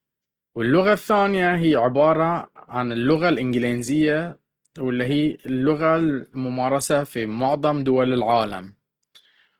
واللغة الثانية هي عبارة عن اللغة الإنجليزية وهذليت